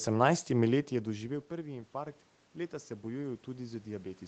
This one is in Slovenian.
osemnajstimi leti je doživel prvi infarkt, leta se bojuje tudi z diabetesom.